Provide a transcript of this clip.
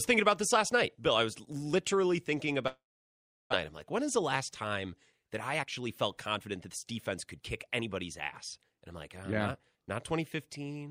thinking about this last night, Bill. I was literally thinking about night. I'm like, when is the last time that I actually felt confident that this defense could kick anybody's ass? And I'm like, uh, yeah. Not, not, 2015,